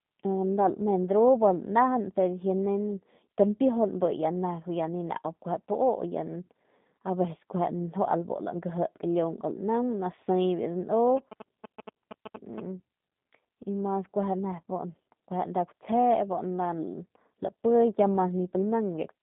Nda lame dru be lanajan y ya kampijun bi ya nau kuejep u ganjual bu lankijidk lungk y ni lanaung ni siy y mas nep kueje biu gutsje bu lapiy kiau mas nip lamang biu